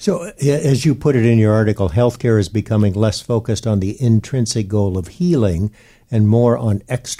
So, as you put it in your article, healthcare is becoming less focused on the intrinsic goal of healing and more on external